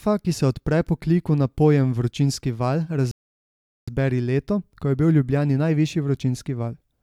ki se odpre po kliku na pojem vročinski val, razberi leto, ko je bil v Ljubljani najvišji vročinski val.